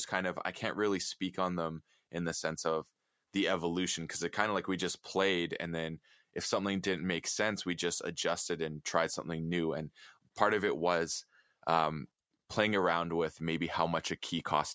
kind of, I can't really speak on them in the sense of the evolution because it kind of like we just played and then if something didn't make sense, we just adjusted and tried something new. And part of it was um, playing around with maybe how much a key cost